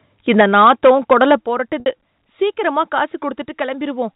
இந்த நாத்தம் குடல புரட்டுது. சீக்கிரமா காசு கொடுத்துட்டு கிளம்பிருவோம்.